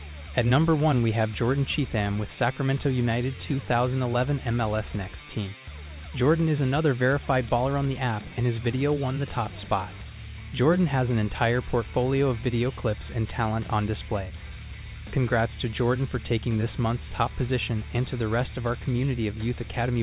At number one, we have Jordan Cheatham with Sacramento United 2011 MLS Next team. Jordan is another verified baller on the app, and his video won the top spot. Jordan has an entire portfolio of video clips and talent on display. Congrats to Jordan for taking this month's top position and to the rest of our community of Youth Academy